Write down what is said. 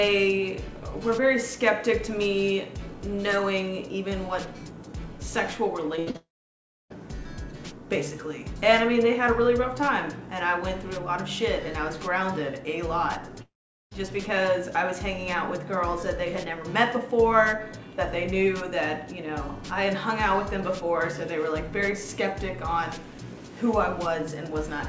They were very skeptic to me knowing even what sexual relationships basically. And I mean, they had a really rough time, and I went through a lot of shit, and I was grounded a lot just because I was hanging out with girls that they had never met before, that they knew that, you know, I had hung out with them before, so they were like very skeptic on who I was and was not